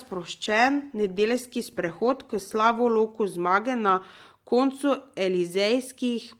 sproščen nedeljski sprehod k Slavoloku zmage na koncu Elizejskih